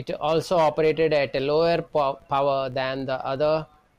It also operated at a lower power than the other